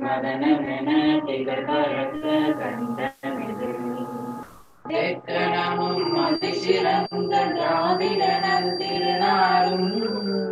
திருநாளும்